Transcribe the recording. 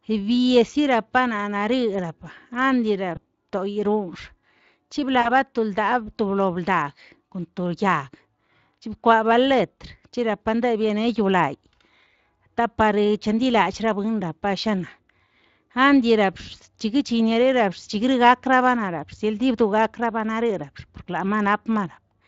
biesirapanaꞌ nareꞌe rapa andirap oyerobx chiblabatol abtonolbdaa kon toyag chkwabalet chirapandemiayereyolat tapare chirlacheꞌ winrapa shana, andierabx chikichinareraꞌ schigrigrakaraꞌ ararxbs shieldibgrarak areraxop lamalaplomala.